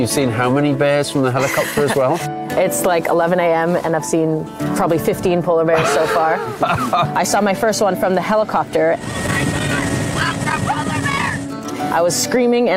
you've seen how many bears from the helicopter as well? It's like 11 a.m. and I've seen probably 15 polar bears so far. I saw my first one from the helicopter. I was screaming and